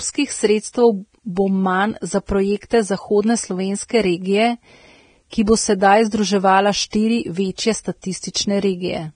Evropskih sredstev bo manj za projekte zahodne slovenske regije, ki bo sedaj združevala štiri večje statistične regije.